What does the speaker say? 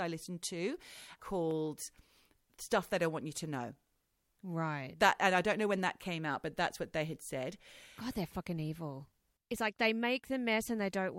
I listened to called Stuff They Don't Want You to Know. Right. That and I don't know when that came out, but that's what they had said. God, they're fucking evil. It's like they make the mess and they don't